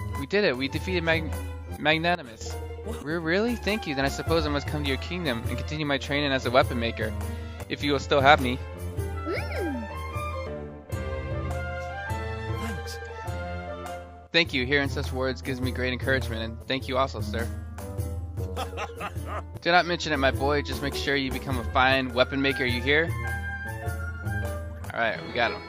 We did it. We defeated Mag Magnanimous. What? Really? Thank you. Then I suppose I must come to your kingdom and continue my training as a weapon maker. If you will still have me. Thank you. Hearing such words gives me great encouragement, and thank you also, sir. Do not mention it, my boy. Just make sure you become a fine weapon maker, you hear? Alright, we got him.